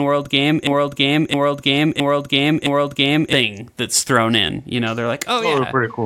world game it thing that's thrown in. You know, they're like, oh yeah, oh, pretty cool.